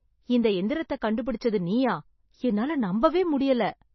இந்த எந்திரத்தை கண்டுபிடிச்சது நீயா ? என்னால நம்பவே முடியல!